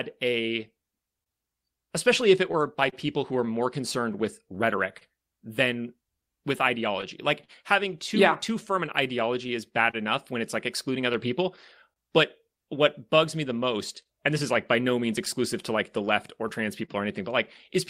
a, especially if it were by people who were more concerned with rhetoric than with ideology. Like having too yeah. too firm an ideology is bad enough when it's like excluding other people, but what bugs me the most, and this is like by no means exclusive to like the left or trans people or anything, but like is